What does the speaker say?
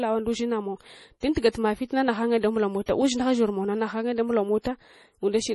kulawa ndusuina mow tundugalma fite nagh anye damulamuls ushingha shormunne naghanye damulamuta undashidma